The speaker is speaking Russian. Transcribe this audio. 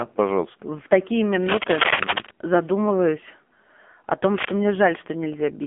пожалуйста. В такие минуты угу. задумываюсь о том, что мне жаль, что нельзя бить